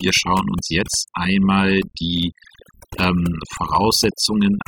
Wir schauen uns jetzt einmal die ähm, Voraussetzungen